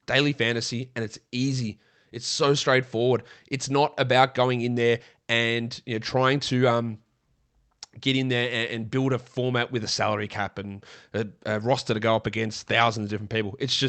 daily fantasy, and it's easy. It's so straightforward. It's not about going in there and you know, trying to um, get in there and, build a format with a salary cap and a, a roster to go up against thousands of different people. It's